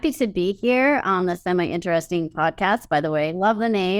to be here on the semi interesting podcast. By the way, love the name.